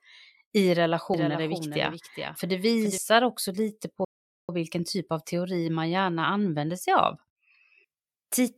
i relationer är viktiga. För det visar också lite på vilken typ av teori man gärna använder sig av. Titeln